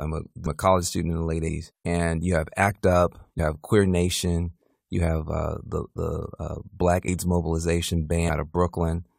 I'm a, at this a college student in the late 80s. And you have ACT UP, you have Queer Nation, you have uh, the, the uh, Black AIDS mobilization, BAM, out of Brooklyn.